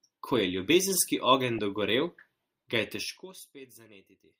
Ko je ljubezenski ogenj dogorel, ga je težko spet zanetiti.